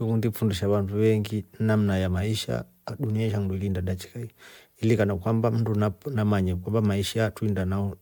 ifundisha vandu veengi namna ya maisha duniya yi shandu iliinda dachika yi, ilikana kwamba mndu nam- namanye kwamba maisha ya tuliinda nayo